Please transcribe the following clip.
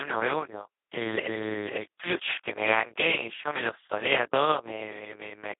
uno v uno el, el, el clutch, que me ganqueen y yo me los solea a todos, me, me, me